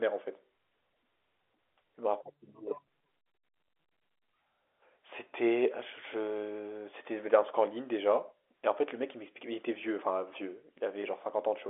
en fait. Il m'a raconté. C'était ah, je- je- c'était un truc en ligne déjà. Et en fait, le mec, il m'expliquait, il était vieux, enfin vieux, il avait genre 50 ans, tu